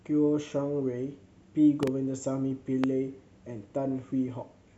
Kouo Shang Wei P Govindasamy Pillai and Tan Hwee Hock